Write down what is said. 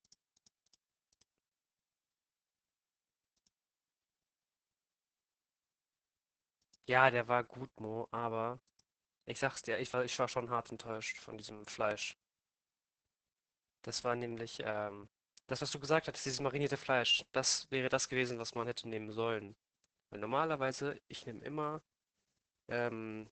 Ja, der war gut, Mo, aber ich sag's dir, ich war, ich war schon hart enttäuscht von diesem Fleisch. Das war nämlich, ähm, das, was du gesagt hattest, dieses marinierte Fleisch, das wäre das gewesen, was man hätte nehmen sollen. Weil normalerweise, ich nehme immer, ähm,